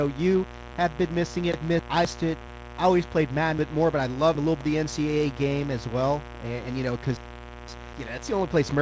you have been missing it. I've missed it. I always played Madden a little bit more, but I love the NCAA game as well. And, and you know, because you know, that's the only place